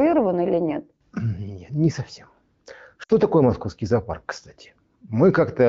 эвакуирован или нет? Нет, не совсем. Что такое московский зоопарк, кстати? Мы как-то